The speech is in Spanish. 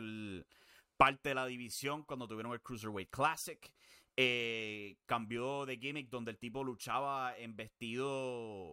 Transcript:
parte de la división cuando tuvieron el Cruiserweight Classic eh, cambió de gimmick donde el tipo luchaba en vestido